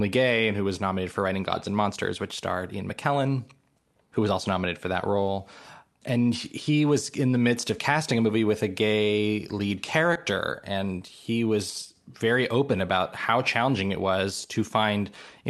gay and who was nominated for writing Gods and Monsters, which starred Ian McKellen, who was also nominated for that role and he was in the midst of casting a movie with a gay lead character and he was very open about how challenging it was to find you